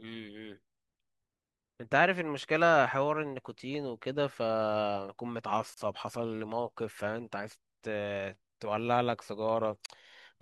مم، مم. أنت عارف المشكلة حوار النيكوتين وكده فأكون متعصب حصل لي موقف فأنت عايز ت- تولع لك سيجارة